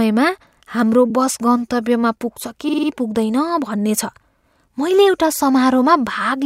समयमा हाम्रो बस गन्तव्यमा पुग्छ कि पुग्दैन भन्ने छ, मैले एउटा समारोहमा भाग